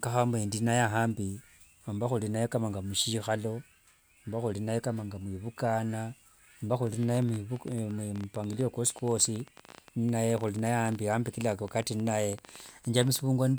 nikakhavanga mbu ndi inaye ambi nomba khuli inaye kama mushikhalo nomba khuli inaye mulivukana, nomba khuli inaye mumupangilio kwosi kwosi inaye khuliambi ambi inaye mumukakati, njamisivungua nende